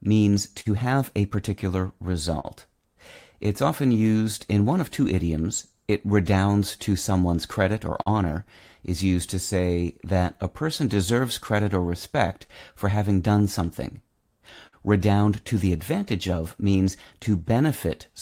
means to have a particular result. It's often used in one of two idioms. It redounds to someone's credit or honor, is used to say that a person deserves credit or respect for having done something. Redound to the advantage of means to benefit